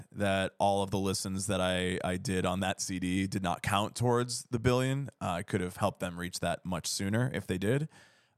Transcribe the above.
that all of the listens that I, I did on that CD did not count towards the billion. Uh, I could have helped them reach that much sooner if they did.